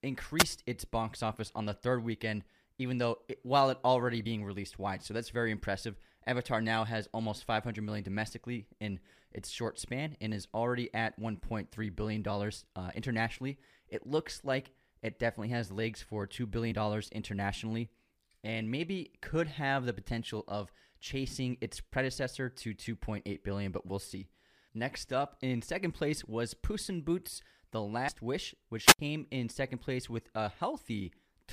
increased its box office on the third weekend, even though it, while it already being released wide. So that's very impressive. Avatar now has almost 500 million domestically in its short span and is already at 1.3 billion dollars uh, internationally. It looks like it definitely has legs for 2 billion dollars internationally and maybe could have the potential of chasing its predecessor to 2.8 billion, but we'll see. Next up in second place was Puss in Boots the Last Wish, which came in second place with a healthy